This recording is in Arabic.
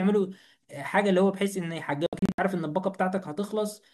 بيعملوا آه، حاجه اللي هو بحيث ان يحجمك انت عارف ان الباقه بتاعتك هتخلص